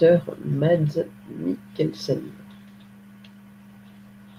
Mads Mikkelsen.